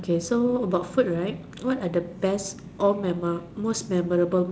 okay so about food right what are the best most memorable